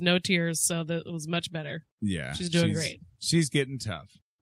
no tears, so that was much better. Yeah. She's doing she's, great. She's getting tough.